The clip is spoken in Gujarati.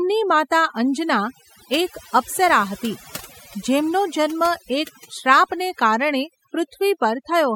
તેમની માતા અંજના એક અપ્સરા હતી જેમનો જન્મ એક શ્રાપને કારણે પૃથ્વી પર થયો